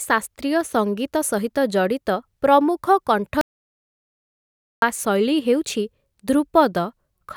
ଶାସ୍ତ୍ରୀୟ ସଙ୍ଗୀତ ସହିତ ଜଡ଼ିତ ପ୍ରମୁଖ କଣ୍ଠସଙ୍ଗୀତର ବା ଶୈଳୀ ହେଉଛି ଧ୍ରୁପଦ,